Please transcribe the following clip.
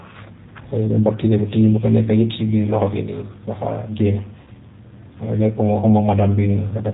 xëy na bactérie bi tamit bu fa nekka yëpp si biir loxo bi nii dafa génn, nga jël omo omo madar bii nii nga def